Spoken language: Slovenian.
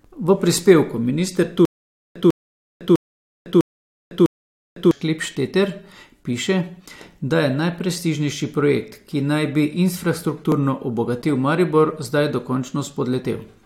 V prispevku Minister Turk Klipšteter piše, da je najprestižnejši projekt, ki naj bi infrastrukturno obogatil Maribor, zdaj dokončno spodletel.